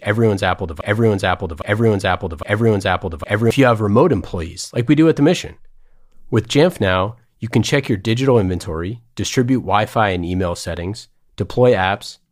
if you have remote employees, like we do at the mission. With Jamf Now, you can check your digital inventory, distribute Wi Fi and email settings, deploy apps,